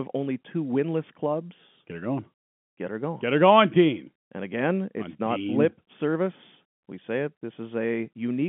of only two winless clubs. Get her going. Get her going. Get her going, Dean. And again, it's on not Dean. lip service. We say it. This is a unique